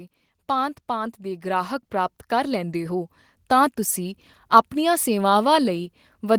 ਭਾਂਤ ਭਾਂਤ ਦੇ ਗ੍ਰਾਹਕ ਪ੍ਰਾਪਤ ਕਰ ਲੈਂਦੇ ਹੋ, ਤਾਂ ਤੁਸੀਂ ਆਪਣੀਆਂ ਸੇਵਾਵਾਂ ਲਈ